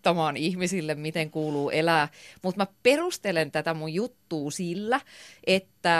ihmisille, miten kuuluu elää. Mutta mä perustelen tätä mun juttua sillä, että